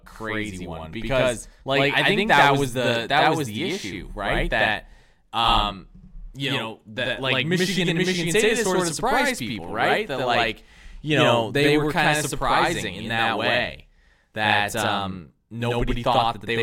crazy one because like I think that was the that was the issue, right? That um you know, that like Michigan and Michigan State has sort of surprised people, right? That like, you know, they were kind of surprising in that way. That um nobody thought that they